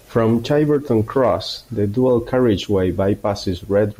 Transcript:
From Chiverton Cross, the dual carriageway bypasses Redruth